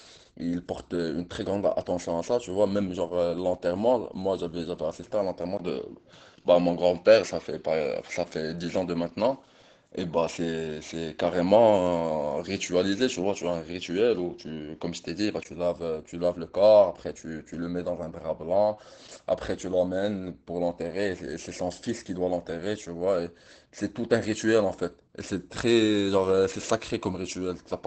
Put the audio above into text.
ils portent euh, une très grande attention à ça, tu vois, même genre euh, l'enterrement, moi j'avais, j'avais assisté à l'enterrement de bah, mon grand-père, ça fait, par- ça fait 10 ans de maintenant. Et bah c'est c'est carrément euh, ritualisé, tu vois, tu as un rituel où tu comme je t'ai dit, bah tu laves euh, tu laves le corps, après tu, tu le mets dans un drap blanc, après tu l'emmènes pour l'enterrer, et c'est c'est son fils qui doit l'enterrer, tu vois, et c'est tout un rituel en fait. Et c'est très genre euh, c'est sacré comme rituel, t'as pas